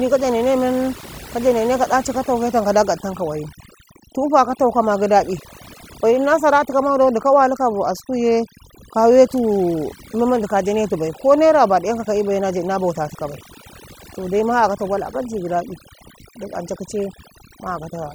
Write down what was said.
ka janene men ka janneka ɗaci ka taukaye tanka da gaɗtanka qwayim tufa tanka ma gidaƃi, qwayim nasaratikama dowodi ka walika a bo askuyeka wetu memmandi ka janetubai, ko nera baɗu yan ka ka'ibaiye na bautatikabai. to dai ma akata waqanci gidaƃi don anca kice ma akata